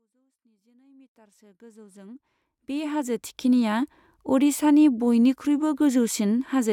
द'जौ स्निजिनै मिटारसो गोजौजों बे हाजो थिखिनिया अडिशानि बयनिख्रुइबो गोजौसिन हाजो